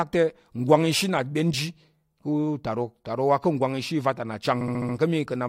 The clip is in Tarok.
te, ngwang ishi nna byen ji utarok, utarok wa ka̱ ngwang ishi i va ta nna chang ká̱ mi ka̱ nnap